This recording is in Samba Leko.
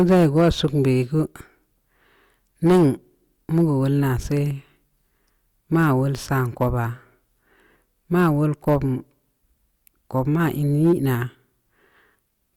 ndzai gwa suk bə gue nən mu wul na'a sa'ay ma wul san ku ba'a ma wal kunnn kun ma ii nii na'a